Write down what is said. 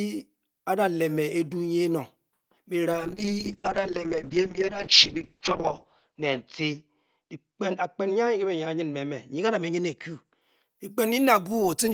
a'da 'emē edu nyi ēnōug byirāā a-da'chi byiem kyi. chwap o-ne-ci dyikpen ndyi-ahyi ke dyi da. me nyn ku dyikpen ndyi be byi da ku. o-cen o'fu